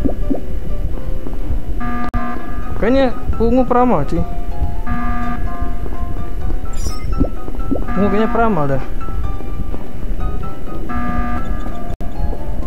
Kayaknya ungu Pramal sih. Ungu kayaknya Pramal dah.